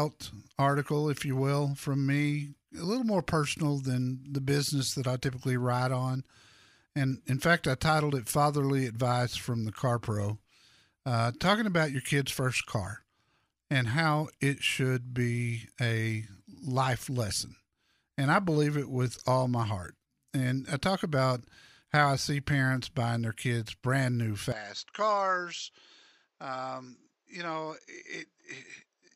article, if you will, from me. A little more personal than the business that I typically write on. And in fact, I titled it Fatherly Advice from the Car Pro, uh, talking about your kid's first car and how it should be a life lesson. And I believe it with all my heart. And I talk about how I see parents buying their kids brand new fast cars. Um, you know, it, it,